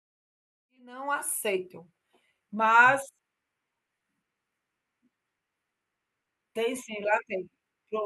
pessoas que não aceitam, mas tem sim, lá tem.